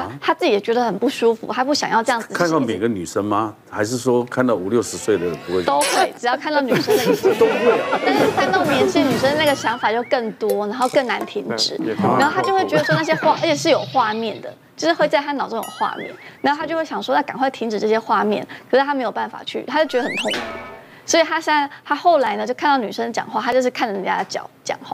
他自己也觉得很不舒服，他不想要这样子。看到每个女生吗？还是说看到五六十岁的不会？都会，只要看到女生的都会。都会，但是看到年轻女生那个想法就更多，然后更难停止。然后他就会觉得说那些画，而且是有画面的，就是会在他脑中有画面，然后他就会想说那赶快停止这些画面，可是他没有办法去，他就觉得很痛苦。所以他现在他后来呢，就看到女生讲话，他就是看着人家的脚讲话。